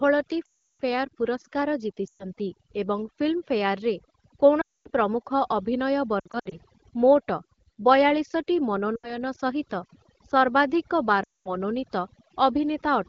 ଷୋହଳଟି Filmfare ପୁରସ୍କାର ଜିତିଛନ୍ତି ଏବଂ ଫିଲ୍ମ୍‌ଫେୟାର୍‌ରେ କୌଣସି ପ୍ରମୁଖ ଅଭିନୟ ବର୍ଗରେ ମୋଟ ବୟାଳିଶଟି ମନୋନୟନ ସହିତ ସର୍ବାଧିକ ବାର ମନୋନୀତ ଅଭିନେତା